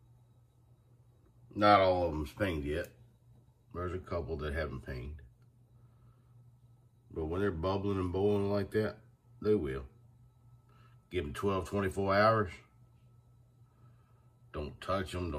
Not all of them's painted yet. There's a couple that haven't painted, But when they're bubbling and boiling like that, they will. Give them 12, 24 hours. Don't touch them.